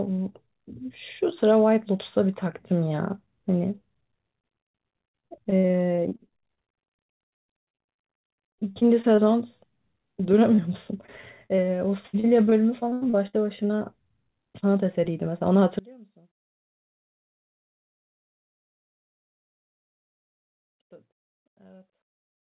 bu- şu sıra White Lotus'a bir taktım ya. Hani e, ikinci sezon Duramıyor musun? Ee, o Sicilya bölümü falan başlı başına sanat eseriydi mesela. Onu hatırlıyor musun? İşte- evet.